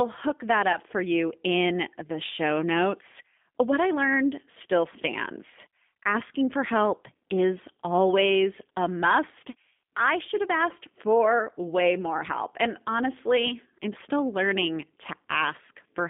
hook that up for you in the show notes. What I learned still stands. Asking for help is always a must. I should have asked for way more help. And honestly, I'm still learning to ask for